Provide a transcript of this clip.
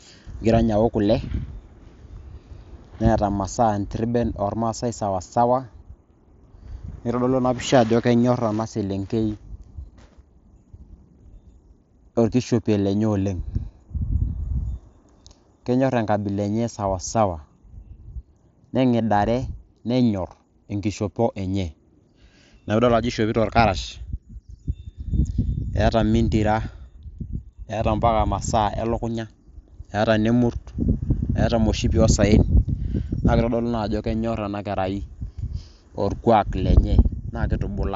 negira ninye aok kule, neeta masaa oo ntirben sawasawa. neitodolu ena pisha ajo kenyor ena selenkei, orkishopie lenye oleng. kenyor enkabila enye sawasawa. negidare, nenyor, enkishopo enye, ina pee idol ajo eishopito irkarash, eeta mintira, eeta mpaka masaa elukunya. eeta ine murt, eeta emoshipi oosaaen, naa kitodolu naa ajo enyor ena kerai, orkuak lenye naa